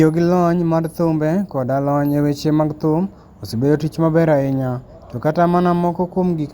gi lony mar thumbe koda lony e weche mag thum osebedo tich maber ahinya, to kata mana moko kuom gik